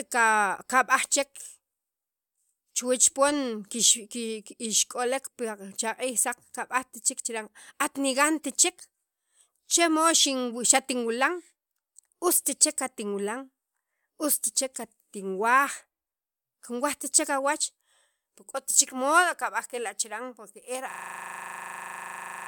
kab'aj chek chuwach poon kix ixk'olek pi chaq'ij saq at nigant chek che mood xatinwilan ust chek katinwilan ust chek katinwaj, kinwajt chek awach pero k'ot chek mod kab'aj kela' chiran por que era'at